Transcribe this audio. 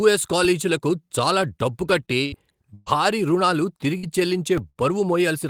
US కాలేజీలకు చాలా డబ్బు కట్టి, భారీ రుణాలు తిరిగి చెల్లించే బరువు మొయ్యాల్సి